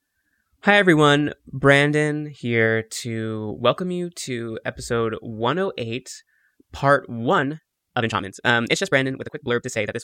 Hi, everyone. Brandon here to welcome you to episode 108, part one of Enchantment. Um, it's just Brandon with a quick blurb to say that this